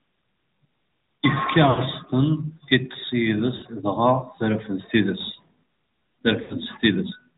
Ifka-as-ten, iṭṭeṣ yid-s, dɣa terfed s tadist.